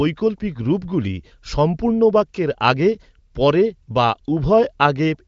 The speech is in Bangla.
বৈকল্পিক রূপগুলি সম্পূর্ণ বাক্যের আগে, পরে বা উভয় আগে